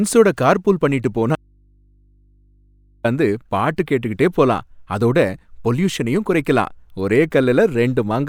ஃபிரண்ட்ஸோட carpool பண்ணிட்டு போனா உக்காந்து பாட்டு கேட்டுகிட்டே போலாம், அதோட பொல்யூஷனையும் குறைக்கலாம். ஒரே கல்லுல ரெண்டு மாங்கா.